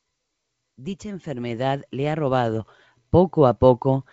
Dicha enfermedad le ha robado poco a poco